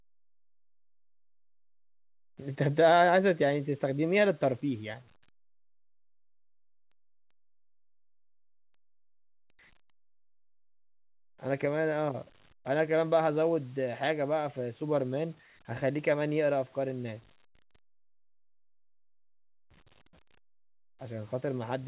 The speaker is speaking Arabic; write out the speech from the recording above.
انت انت عايزه يعني تستخدميها للترفيه يعني انا كمان اه انا كمان بقى هزود حاجه بقى في سوبرمان هخليه كمان يقرا افكار الناس عشان خاطر ما حدش